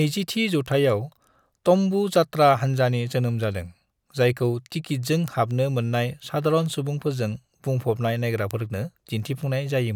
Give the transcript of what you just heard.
20थि जौथायाव 'तम्बु' जात्रा हानजानि जोनोम जादों, जायखौ टिकित जों हाबनो मोननाय साधारन सुबुंफोरजों बुंफबनाय नायग्राफोरनो दिन्थिफुंनाय जायो